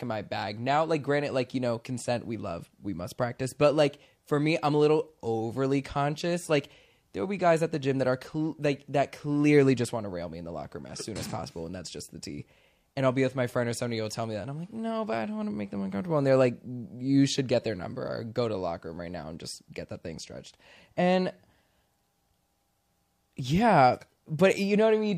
in my bag. Now, like, granted, like, you know, consent we love, we must practice. But like, for me, I'm a little overly conscious. Like, there will be guys at the gym that are cl- like, that clearly just want to rail me in the locker room as soon as possible. And that's just the tea. And I'll be with my friend or somebody will tell me that. And I'm like, no, but I don't want to make them uncomfortable. And they're like, you should get their number or go to the locker room right now and just get that thing stretched. And yeah, but you know what I mean? You